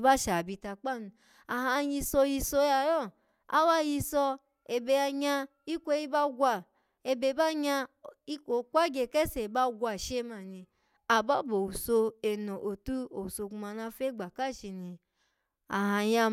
ba shaha bita kpanu ahan nyiso yiso yayo awa yiso ebe ya nya ikweyi ba gwa, ebe ba nya, ikw-okpagye kese ba gwa she mani aba bo owuso eno otu owusa kuma na fegba ka shini ahan ya